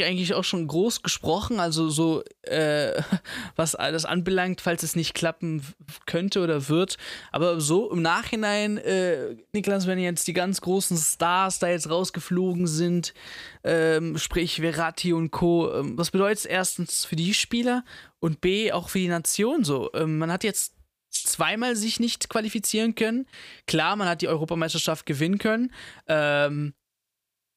eigentlich auch schon groß gesprochen, also so, äh, was alles anbelangt, falls es nicht klappen könnte oder wird. Aber so im Nachhinein, äh, Niklas, wenn jetzt die ganz großen Stars da jetzt rausgeflogen sind, ähm, sprich Verratti und Co., ähm, was bedeutet es erstens für die Spieler und B, auch für die Nation so? Ähm, man hat jetzt zweimal sich nicht qualifizieren können. Klar, man hat die Europameisterschaft gewinnen können. Ähm,